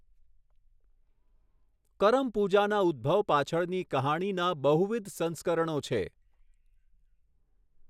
કરમ પૂજાના ઉદ્ભવ પાછળની કહાણીના બહુવિધ સંસ્કરણો છે.